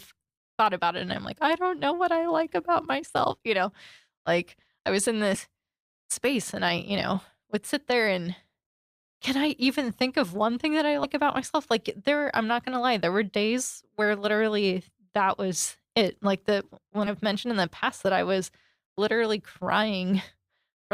thought about it and I'm like, I don't know what I like about myself, you know. Like I was in this space and I, you know, would sit there and can I even think of one thing that I like about myself? Like there I'm not going to lie, there were days where literally that was it. Like the when I've mentioned in the past that I was literally crying for